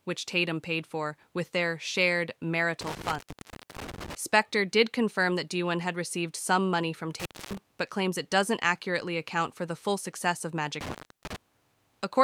which Tatum paid for with their shared marital Spector did confirm that Dewan had received some money from but claims it doesn't accurately account for the full success of Magic According